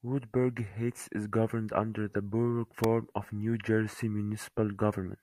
Woodbury Heights is governed under the Borough form of New Jersey municipal government.